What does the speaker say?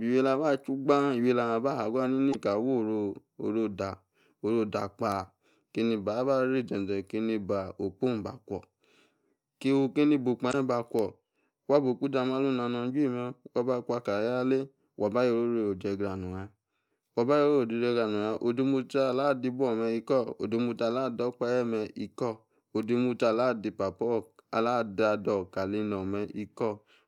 keni-abi-iwiela. gbam, iwela aba hargani-ni ka, woru, oh-da oru, oda, kpaa, keni bay baa rey zezee keni boh, okpa, ba-kwor keni boh-okpa amem ba kwo, wa boh okpo, izame alor, nanor, juri oka, ba kwa, ka, ya, aleh, wa-ba ayo-oni, odie, gra-nor, ya, odemostie, ala adi, buo, mem ikor, odemostie alah, ador okpahe mem, ikor, odemostie ala adi, papa-, ala-ada, aor, kalenor, mem, ikor